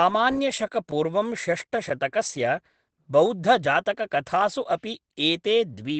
सामान्यशक पूर्वं षष्ठशतकस्य बौद्धजातककथासु अपि एते